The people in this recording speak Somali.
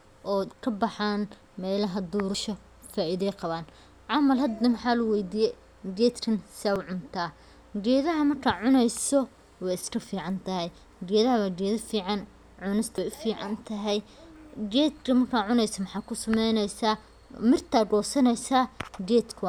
ah oo laga helo deegaanada miyiga ee Soomaaliya. Dadka qaarkood waxay aaminsan yihiin in gedaha qaarkood leeyihiin faa’iidooyin caafimaad sida daaweynta cudurada caloosha ama dhiig-karka. Sidoo kale, xoolaha sida geela iyo ariga ayaa si joogto ah u cuna caleemaha iyo laamaha geedaha, taasoo qayb ka ah hab nololeedkooda dabiiciga ah. Cunista gedaha waxay sidoo kale door muhiim ah ka